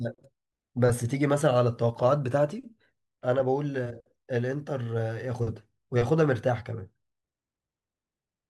بس تيجي مثلا على التوقعات بتاعتي انا بقول آه، الانتر آه، ياخدها وياخدها مرتاح كمان